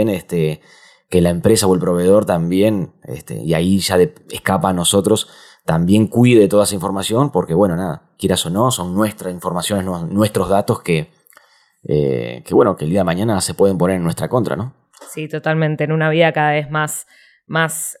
este que la empresa o el proveedor también este, y ahí ya escapa a nosotros también cuide toda esa información porque bueno nada quieras o no son nuestras informaciones nuestros datos que eh, que bueno, que el día de mañana se pueden poner en nuestra contra, ¿no? Sí, totalmente. En una vida cada vez más, más